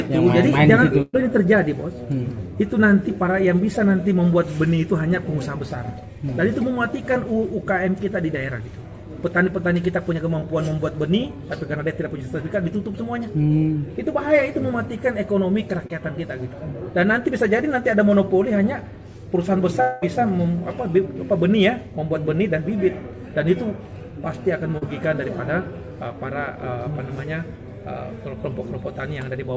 itu main, jadi main jangan kalau ini terjadi bos hmm. itu nanti para yang bisa nanti membuat benih itu hanya pengusaha besar hmm. dan itu mematikan UKM kita di daerah gitu petani-petani kita punya kemampuan membuat benih tapi karena dia tidak punya sertifikat ditutup semuanya hmm. itu bahaya itu mematikan ekonomi kerakyatan kita gitu dan nanti bisa jadi nanti ada monopoli hanya perusahaan besar bisa mem, apa, apa benih ya membuat benih dan bibit dan itu pasti akan merugikan daripada uh, para uh, apa namanya uh, kelompok-kelompok tani yang dari bawah